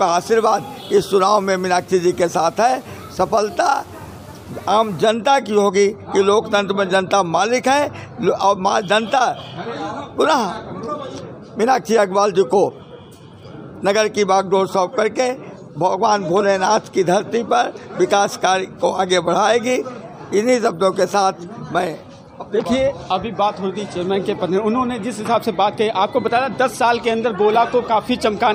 आशीर्वाद इस चुनाव में मीनाक्षी जी के साथ है सफलता आम जनता की होगी कि लोकतंत्र में जनता मालिक है और जनता पुनः मीनाक्षी अग्रवाल जी को नगर की बागडोर सौंप करके भगवान भोलेनाथ की धरती पर विकास कार्य को आगे बढ़ाएगी इन्हीं शब्दों के साथ मैं देखिए अभी बात हो रही चेयरमैन के पद उन्होंने जिस हिसाब से बात कही आपको बताया दस साल के अंदर गोला को काफ़ी चमकाने